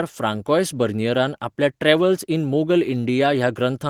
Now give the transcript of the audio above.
François बर्नियरान आपल्या 'travels in Mogul India' ह्या ग्रंथांत